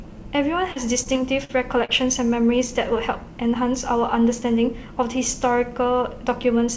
everyone has distinctive recollections and memories that would help enhance our understanding of the historical documents